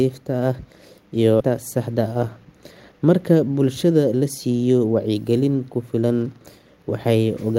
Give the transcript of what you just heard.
nadiifta ah iyo saxda ah. Marka bulshada la siiyo wacyigelin ku filan, waxay